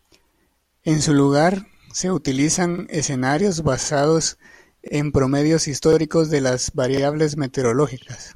En su lugar se utilizan escenarios basados en promedios históricos de las variables meteorológicas.